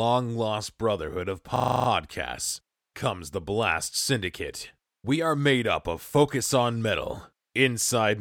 long lost brotherhood of podcasts comes the Blast Syndicate. We are made up of Focus on Metal, Inside